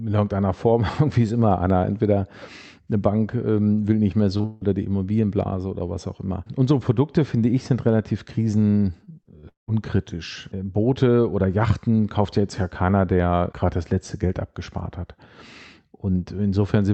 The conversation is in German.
irgendeiner Form. Irgendwie ist immer einer, entweder eine Bank ähm, will nicht mehr so oder die Immobilienblase oder was auch immer. Unsere Produkte, finde ich, sind relativ krisen äh, unkritisch. Boote oder Yachten kauft jetzt ja keiner, der gerade das letzte Geld abgespart hat. Und insofern sind